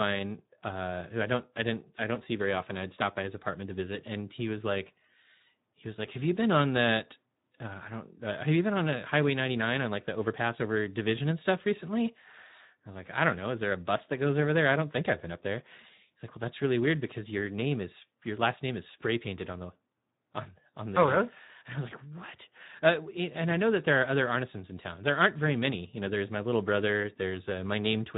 mine uh, who I don't I didn't I don't see very often. I'd stop by his apartment to visit, and he was like, he was like, "Have you been on that? Uh, I don't. Uh, have you been on a Highway 99 on like the overpass over Division and stuff recently?" I was like, "I don't know. Is there a bus that goes over there? I don't think I've been up there." He's like, "Well, that's really weird because your name is your last name is spray painted on the." On, on the oh really? And I was like, what? Uh, and I know that there are other Arnesons in town. There aren't very many. You know, there's my little brother. There's uh, my name